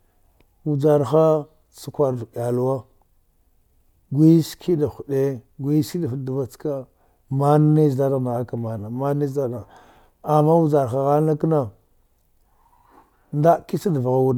wujarha cha kwarwud iyalwa gwiski da huɗe gwi ski dafta ɗva chka manne zdadagh nagha ka mana manne zɗɗagh umma wujarha ghalna kna nda’a ki cha ɗavgha wud